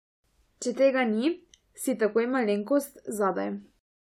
Če tega ni, si takoj malenkost zadaj.